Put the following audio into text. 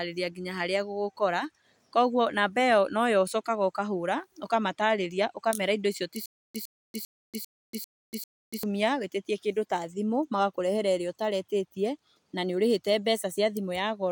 nginya harĩa egũgũkora, kwoguo namba ĩyo noyo ũcokaga ũkahũra, ũkamatarĩria, ũkamera indo icio tĩcio Jumia wĩtĩtie kĩndũ ta thimũ magakũrehere ĩrĩa ũtaretĩtie na nĩũrĩhĩte mbeca cia thimũ ya goro,